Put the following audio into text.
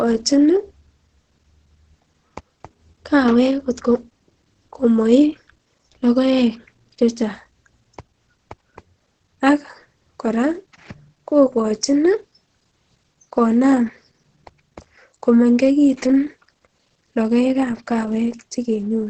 kochin komai kawek lokoek chechang. Ak kora kong'achin ih konam komengekitun lokoek kab kawek chekenyoru